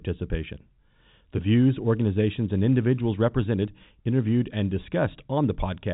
participation. The views, organizations, and individuals represented, interviewed, and discussed on the podcast